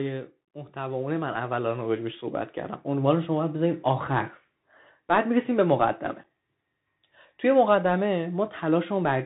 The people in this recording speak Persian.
محتوا من اولان بهش صحبت کردم عنوان شما بذارین آخر بعد میرسیم به مقدمه توی مقدمه ما تلاشمون بر